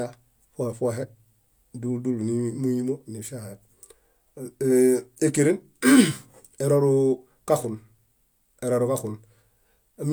ṗohe dúluduli nimuyimo nifiahe. Ékeren erorukaxun erorukaxun